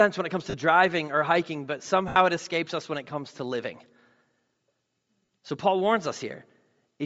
sense when it comes to driving or hiking, but somehow it escapes us when it comes to living. So Paul warns us here